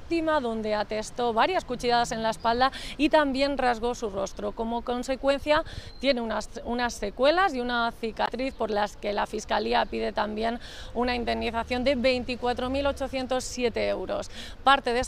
víctima donde atestó varias cuchilladas en la espalda y también rasgó su rostro. Como consecuencia tiene unas, unas secuelas y una cicatriz por las que la Fiscalía pide también una indemnización de 24.807 euros. Parte de esa